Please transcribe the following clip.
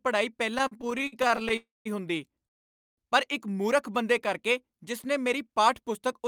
ਪੜ੍ਹਾਈ ਪਹਿਲਾਂ ਪੂਰੀ ਕਰ ਲਈ ਹੁੰਦੀ ਪਰ ਇੱਕ ਮੂਰਖ ਬੰਦੇ ਕਰਕੇ ਜਿਸ ਨੇ ਮੇਰੀ ਪਾਠ ਪੁਸਤਕ